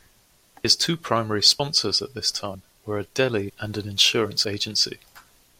His two primary sponsors at this time were a deli and an insurance agency.